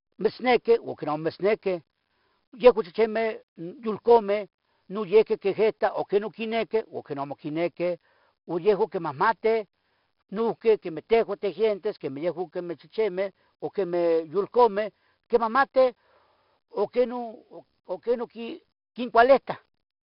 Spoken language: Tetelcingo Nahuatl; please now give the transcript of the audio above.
mitzneque oquin amo mitznequeh Yehoun chichimen, yulcameh noyihqui quehguetah oquinon quineque,. oquinon amo quineque, uon yehuon quimahmateh nuhqui quemeh tehuan tiguientes, quemeh yehoun quemeh chichimeh o quemeh yulcameh. quimahmateh uquinun, uquinon quincualetah